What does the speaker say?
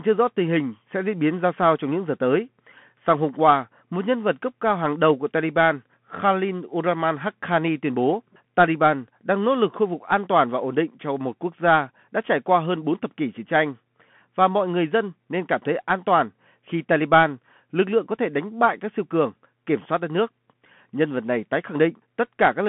chưa rõ tình hình sẽ diễn biến ra sao trong những giờ tới. Sang hôm qua, một nhân vật cấp cao hàng đầu của Taliban, Khalil Uraman Haqqani tuyên bố Taliban đang nỗ lực khôi phục an toàn và ổn định cho một quốc gia đã trải qua hơn 4 thập kỷ chiến tranh và mọi người dân nên cảm thấy an toàn khi Taliban, lực lượng có thể đánh bại các siêu cường, kiểm soát đất nước. Nhân vật này tái khẳng định tất cả các lực